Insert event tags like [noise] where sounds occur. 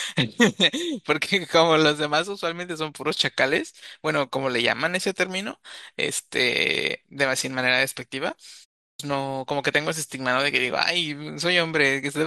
[laughs] Porque como los demás usualmente son puros chacales, bueno, como le llaman ese término, este, de sin manera despectiva pues no, como que tengo ese estigma, ¿no? De que digo, ay, soy hombre, que se debe